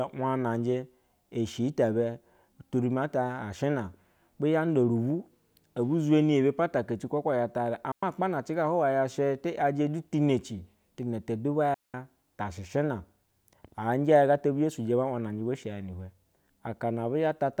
zhe wanaje eshite be eturumi pata ashina bi zhanda nbu ebi zhereni yabe pata akaci hwa uwa sam icpanaci hawaishe ti yaje tanajji na amuba ya tashe shina anje gata bizhe suji ba wanaje bo sheyani hive, akana abu zhata